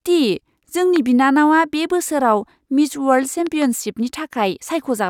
प्रिति! जोंनि बिनानावा बे बोसोराव मिस अवार्ल्ड चेम्पियनशिपनि थाखाय सायख'जाबाय।